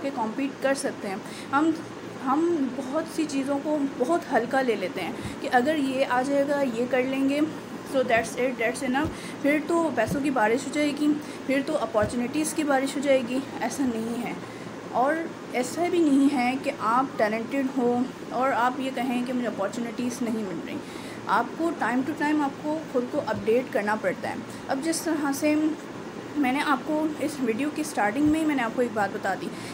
compete कर सकते हैं हम हम बहुत सी चीज़ों को बहुत हल्का ले लेते हैं कि अगर ये आ जाएगा ये कर लेंगे so that's it that's enough फिर तो पैसों की बारिश हो जाएगी फिर तो अपॉर्चुनिटीज़ की बारिश हो जाएगी ऐसा नहीं है और ऐसा भी नहीं है कि आप टैलेंटेड हो और आप ये कहें कि मुझे अपॉर्चुनिटीज़ नहीं मिल रही आपको टाइम टू टाइम आपको खुद को अपडेट करना पड़ता है अब जिस तरह से मैंने आपको इस वीडियो की स्टार्टिंग में ही मैंने आपको एक बात बता दी